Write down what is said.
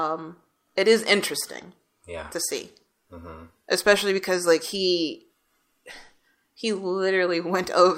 um, it is interesting. Yeah. To see, mm-hmm. especially because like he, he literally went over